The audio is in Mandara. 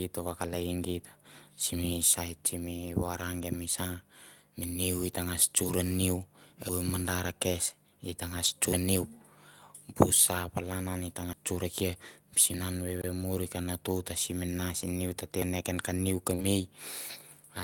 geit vakalaia geit simi sait simi varange mi sa, mi niu i tangas tsor niu evoi mandar kes i tangas tsor niu, bu sa palan an i tangas tsorkia sivunan vevemuer ka na tu ta si me nas niu, tete vane ken ka niu ka mei a